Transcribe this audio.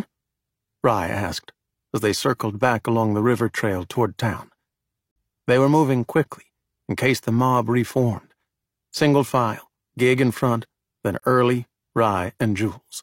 Rye asked as they circled back along the river trail toward town. They were moving quickly in case the mob reformed. Single file, gig in front, then Early, Rye, and Jules.